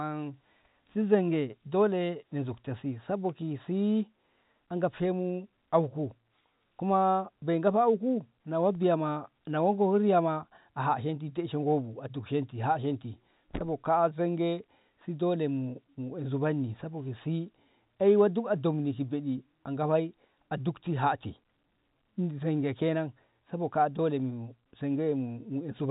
si zonge dole ni zukte si sabo ki si a gabshe mu auku kuma bai gafa auku na wak biya ma na wak biya riya ma a hashenti a daishe ngo bu dukshenti ha shenti so ka'a zonge si dole mu mu ai zubanni sabo ki si ƴa wai duk a domni ki ɓeɗi a gafai a dukti hati zonge kenan sabo ka'a dole zonge mu mu